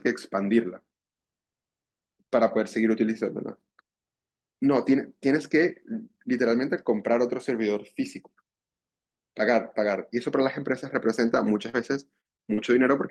que expandirla para poder seguir utilizándola. No, tiene- tienes que literalmente comprar otro servidor físico, pagar, pagar. Y eso para las empresas representa muchas veces mucho dinero porque